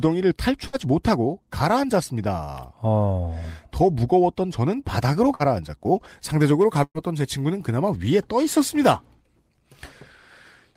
구덩이를 탈출하지 못하고 가라앉았습니다. 어... 더 무거웠던 저는 바닥으로 가라앉았고 상대적으로 가벼웠던 제 친구는 그나마 위에 떠 있었습니다.